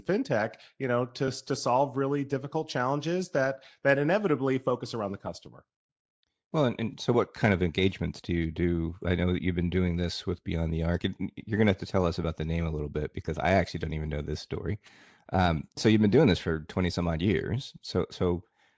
fintech you know to, to solve really difficult challenges that that inevitably focus around the customer well and, and so what kind of engagements do you do i know that you've been doing this with beyond the arc you're going to have to tell us about the name a little bit because i actually don't even know this story um, so you've been doing this for 20 some odd years so so